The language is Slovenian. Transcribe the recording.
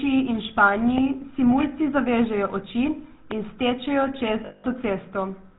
in Španiji si mulci zavežejo oči in stečejo čez avtocesto.